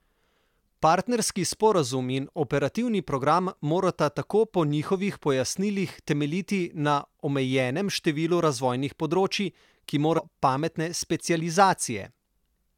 Partnerski sporazum in operativni program morata tako po njihovih pojasnilih temeljiti na omejenem številu razvojnih področij, ki morajo pametne specializacije.